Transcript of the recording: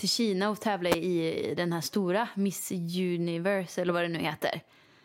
till Kina och tävla i den här stora Miss Universe eller vad det nu heter.